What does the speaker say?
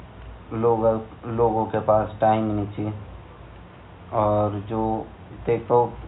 हम अपूते कन के हम संभाल सकन हमते यन कन चैंड की आपा जू यू नेटव्रक ची गूगल